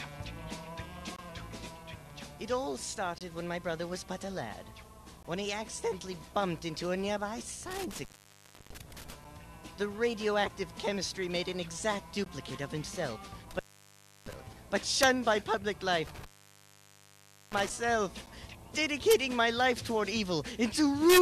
It all started when my brother was but a lad, when he accidentally bumped into a nearby science The radioactive chemistry made an exact duplicate of himself, but shunned by public life. myself, dedicating my life toward evil and to rule